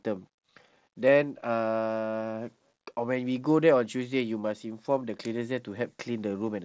item then uh oh when we go there on tuesday you must inform the cleaners there to help clean the room and